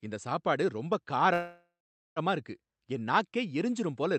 இந்த சாப்பாடு ரொம்ப காரமா இருக்கு, என் நாக்கே எரிஞ்சிரும் போல